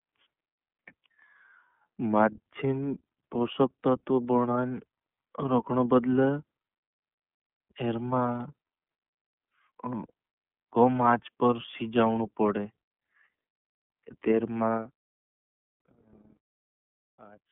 माच्छें पूछक तत्व बनान रोखना बदल एरमा गो माच पर सिजावनु पड़े। माच्छें पूछक तत्व बनान रोखना बदल एरमा गो माच्छें पूछक तत्व बनान रोखना बदल एरमा गो माच्छें पूछक तत्व बनान रोखना बदल एरमा गो माच्छें पूछक तत्व बनान रोखना बदल एरमा गो माच्छें पूछक तत्व बनान रोखना